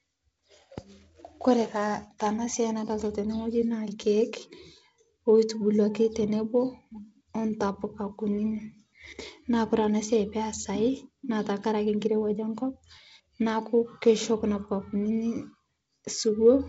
Kore taa tana siai nadolita tene ng'oji naa lkeek oitubuluaki teneboo ontapuka kunini naa kore ana siai peesai naa tankarake nkirewaj enkop naaku keisho kuna pukaa kuninii siwoo